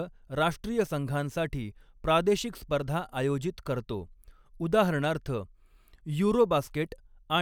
राष्ट्रीय संघांसाठी प्रादेशिक स्पर्धा आयोजित करतो, उदाहरणार्थ युरोबास्केट